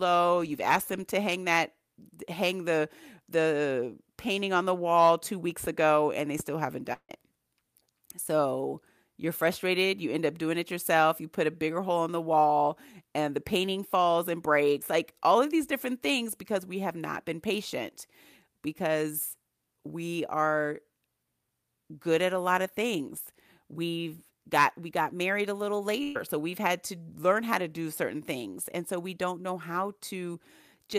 slow. You've asked them to hang that hang the the painting on the wall 2 weeks ago and they still haven't done it. So, you're frustrated, you end up doing it yourself, you put a bigger hole in the wall, and the painting falls and breaks like all of these different things because we have not been patient, because we are good at a lot of things. We've got we got married a little later, so we've had to learn how to do certain things. And so we don't know how to